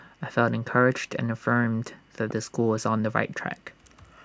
I felt encouraged and affirmed that the school was on the right track